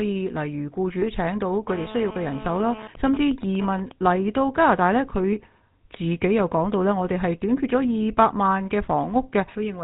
以，例如雇主请到佢哋需要嘅人手啦，甚至移民嚟到加拿大咧，佢自己又讲到咧，我哋系短缺咗二百万嘅房屋嘅。佢认